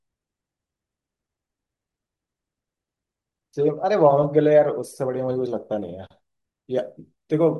चलो अरे warm up के लिए यार उससे बढ़िया मुझे कुछ लगता नहीं है या देखो